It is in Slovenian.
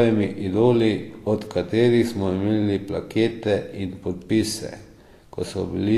idoli, od katerih smo imeli plakate in podpise, ko so bili